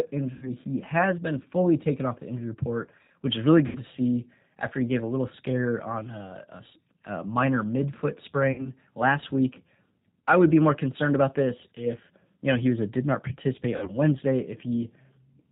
injury. He has been fully taken off the injury report, which is really good to see after he gave a little scare on a, a, a minor midfoot sprain last week. I would be more concerned about this if you know he was a did not participate Wednesday if he